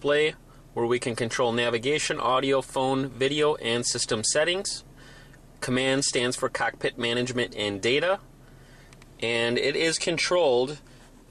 display where we can control navigation, audio, phone, video, and system settings. Comand stands for cockpit management and data. And it is controlled